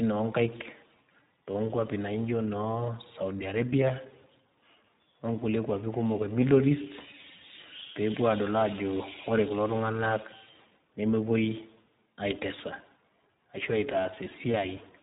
onkaik tonkuapi naijo noo Saudi arabia onkulie kuapi kumok e middle east pepuo adol ajo re kulo tung'anak nemepuoi aitesa ashu aitaas esiai